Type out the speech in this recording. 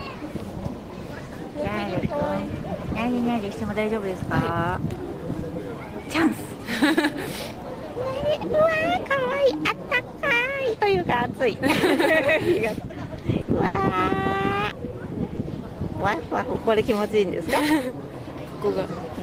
じゃあ、行こう。何何しても大丈夫ですか、はい、チャンスうわーかわいいあったかいというか暑いわーわふわふこれ気持ちいいんですかここがいや